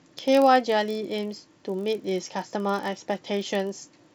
K Y Jelly aims to meet its customer expectations